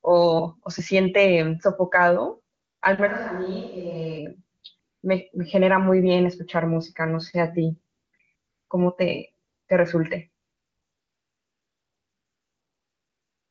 o, o se siente mm, sofocado, al menos a mí eh, me, me genera muy bien escuchar música, no sé a ti, cómo te, te resulte.